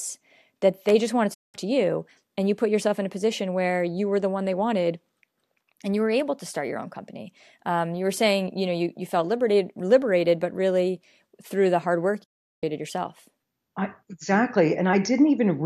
that they just wanted to to you and you put yourself in a position where you were the one they wanted and you were able to start your own company. Um, you were saying, you know, you, you felt liberated, liberated, but really through the hard work, liberated yourself. I, exactly. And I didn't even